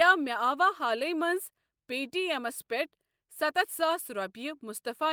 کیٛاہ مےٚ آوا حالٕے منٛز پے ٹی ایٚمس پٮ۪ٹھ ستتھ ساس رۄپیہِ مُصطفیٰ